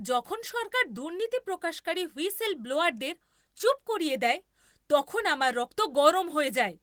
যখন সরকার দুর্নীতি প্রকাশকারী হুইসেল ব্লোয়ারদের চুপ করিয়ে দেয় তখন আমার রক্ত গরম হয়ে যায়।